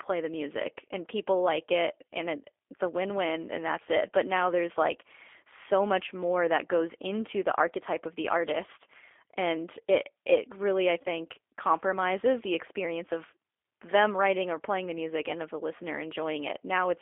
play the music and people like it and it it's a win-win and that's it but now there's like so much more that goes into the archetype of the artist and it it really i think compromises the experience of them writing or playing the music and of the listener enjoying it now it's